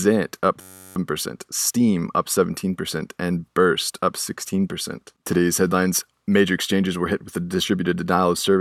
Bizant up 37%, Steam up 17%, and Burst up 16%. Today's headlines Major exchanges were hit with a distributed denial of service